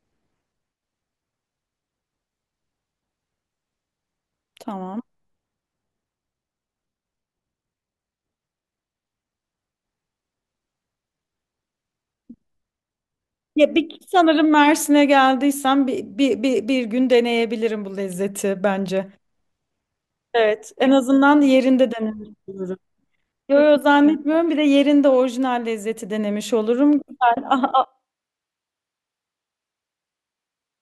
Tamam. Ya bir sanırım Mersin'e geldiysem bir, bir, bir, bir gün deneyebilirim bu lezzeti bence. Evet, en azından yerinde denemiş olurum. Yo, yo zannetmiyorum. Bir de yerinde orijinal lezzeti denemiş olurum. Güzel. Aha, aha.